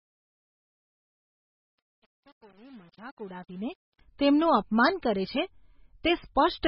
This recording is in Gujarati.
કેટલાક વિદ્યાર્થીઓ તેમના શિક્ષકોની મજાક ઉડાવીને તેમનું અપમાન કરે છે, તે સ્પષ્ટ